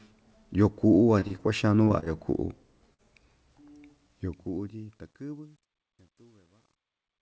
yo'o ku'u van tyi kua'a xan nu va'a yo'o ku'u yo'o ku'u tyi takɨ́vɨ ñatu ve'e va'a